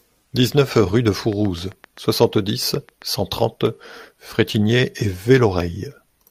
dix-neuf rue de Fourouze, soixante-dix, cent trente, Fretigney-et-Velloreille